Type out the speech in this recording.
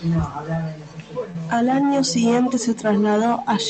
Al año siguiente, se trasladó a